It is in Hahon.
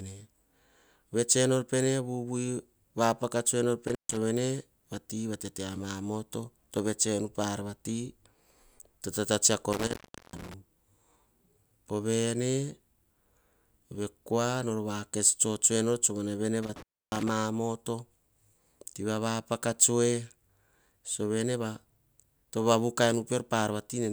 pene pah ma tsi sata. Sova venpene ene to temenu oh koma ururuana hubam taim tsene tasu ven pemam, pah tsene tetenu. Paia ar nene vakes vets nu poh hubam vanu tope tete upas enor, pemam atakomana enu. To kita tete upas nopah pava satatai voa pah ti rekasa pemam. Ene tsa tetenu kokomanai poh koma tasu pene sopo pemam komana oh pameli. Tom niana vapaese oh kua peman, kua tsapete tasu enor. Ene tsa temenu poh koma ururuna